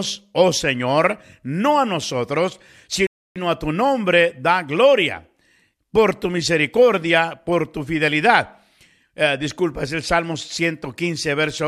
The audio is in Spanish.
oh Señor, no a nosotros, sino a tu nombre da gloria, por tu misericordia, por tu fidelidad. Eh, disculpa, es el Salmo 115, verso